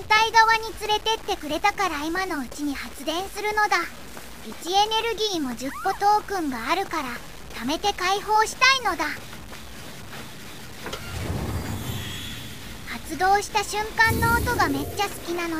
対側に連れてってくれたから今のうちに発電するのだ位置エネルギーも10個トークンがあるから貯めて解放したいのだ発動した瞬間の音がめっちゃ好きなの